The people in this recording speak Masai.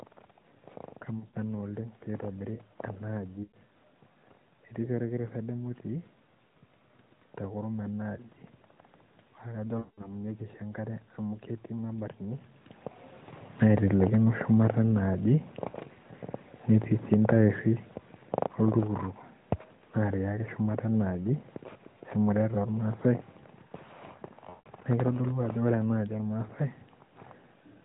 kamusana oleng pitobiri enaaji. Etii si orkiti serdem otii, tekurum enaaji. Pakajo olang'amunyeki oshi enkare amu ketii mabatini, naitelekino shumata enaaji, netii si ntairri oltukutuk natii ake shumata enaaji emuret ormaasai. Neeku kitodolu ajo ore enaaji ormaasai,